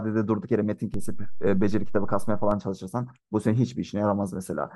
vadede durduk yere metin kesip e, beceri kitabı kasmaya falan çalışırsan bu senin hiçbir işine yaramaz mesela.